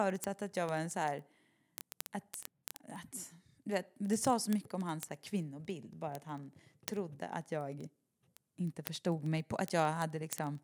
förutsatte att jag var en så här... Att, att, du vet, det sa så mycket om hans här, kvinnobild, bara att han trodde att jag inte förstod mig på... Att jag hade liksom...